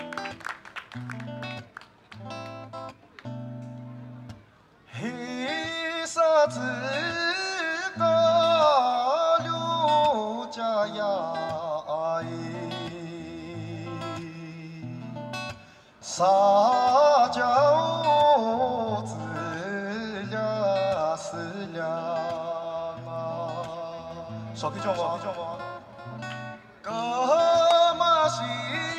黑沙子打六家呀哎，沙家子呀是手少天叫吗？